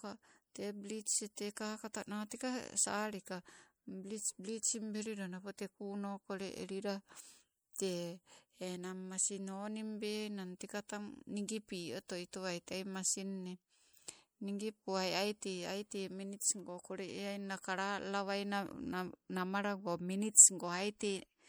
tee blits tee kakatana teka salika blits, blitsim bela teka olonoka eng tee kumo kole elila tee enang masin onim beainang teka tang nigipi otoitowai tei masinne. Nigipuai aite minits go kole eainang kala lalawai namalago minits go aite